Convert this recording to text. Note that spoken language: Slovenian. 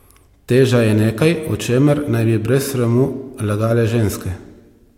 Teža je nekaj, o čemer naj bi brez sramu lagale ženske.